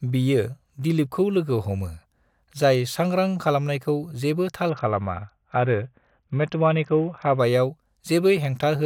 बियो दिलीपखौ लोगो हमो, जाय सांग्रां खालामनायखौ जेबो थाल खालामा आरो मोटवानीखौ हाबायाव जेबो हेंथा